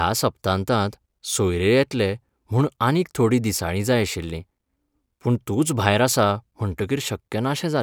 ह्या सप्तांतांत सोयरे येतले म्हूण आनीक थोडीं दिसाळीं जाय आशिल्लीं, पूण तूंच भायर आसा म्हणटकीर शक्य नाशें